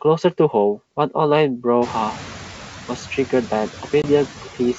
closer to home one online brouhaha was triggered by an opinion piece